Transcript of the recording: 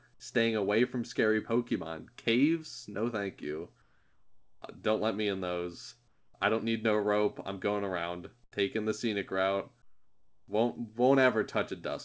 staying away from scary Pokemon. Caves? No, thank you. Uh, don't let me in those. I don't need no rope. I'm going around, taking the scenic route. Won't won't ever touch a dusk